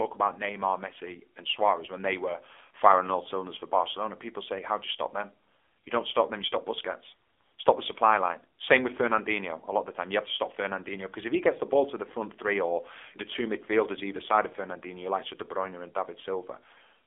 talk about Neymar, Messi, and Suarez, when they were firing all cylinders for Barcelona, people say, how do you stop them? You don't stop them, you stop Busquets stop the supply line. Same with Fernandinho. A lot of the time, you have to stop Fernandinho because if he gets the ball to the front three or the two midfielders either side of Fernandinho, like to De Bruyne and David Silva,